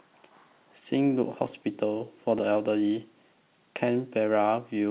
Saint Luke's Hospital For The Elderly Canberra View